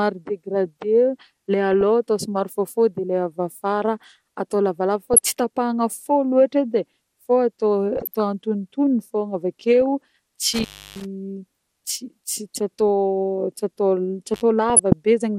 somary dégradé, le alôha atô somary fohifohy de le avy afara atô lavalava fa tsy tapahana fohy loatra edy e, fa atô atô antognontognony fogna avy ake tsy tsy tsy atô tsy atô lava be zegny